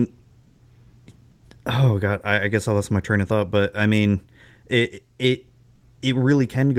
oh god, I, I guess I lost my train of thought, but I mean, it it it really can